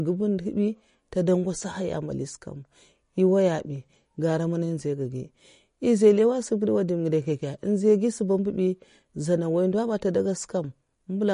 ba nduh bi nta de ngwasahaya'n' mbali'sa kam eh waya bi gara mana ai ehn nzey ga gui èh za nlew sa bu dèh wa dum ngide'kye kye anzhiya gui sa aza mbubi zana nwoy ndo ba a ntè dè gèd'skè'kam un mbilam